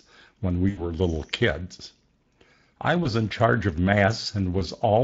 when we were little kids. I was in charge of mass and was